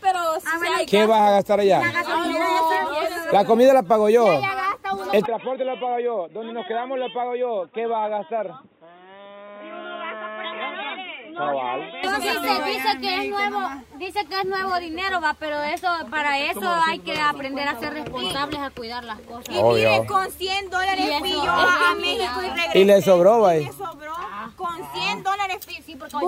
pero ah, ¿Qué vas a gastar allá? La, ah, comida la pago yo. El transporte la pago yo. Donde nos quedamos lo pago yo. ¿Qué vas a gastar? dice, que es nuevo, dinero, va, pero eso para eso hay que aprender a ser responsables, a cuidar las cosas. Y miren, con 100 dólares y yo a México y Y le sobró, va.